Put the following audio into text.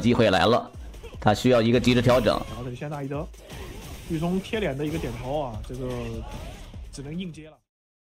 机会来了，他需要一个及时调整。然后这里先打一灯。雨中贴脸的一个点头啊，这个。只能硬接了。小孩